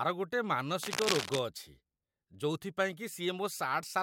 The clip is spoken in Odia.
ଗୋଟେ ମାନସିକ ରୋଗ ଅଛି, ଯୋଉଥିପାଇଁକି ସିଏ ମୋ ସାର୍ଟ